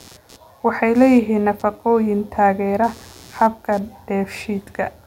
Waxay leeyihiin nafaqooyin taageera habka dheefshiidka.